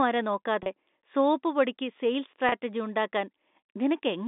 നോക്കാതെ സോപ്പുപൊടിക്ക് sales strategy ഉണ്ടാക്കാൻ നിനക്ക്